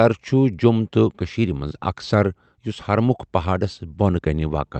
سَر چھُ جۆم تہٕ کٔشیٖرِ مَنٛز اَكھ سَر یُس ہَرمُکھ پَہأڈَس بۄنہٕ کَنہِ واقَہ